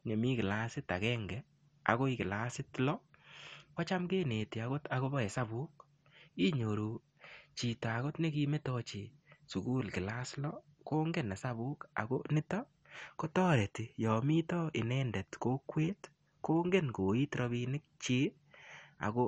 chemi kilasit agenge akoi kilasit loo kocham keneti akot akobo hesabuk inyoru chito akot nekimetochi sukul kilas loo kongen hesabuk ako nito kotoreti yo mito inendet kokwet kongen koit rapinik chi ako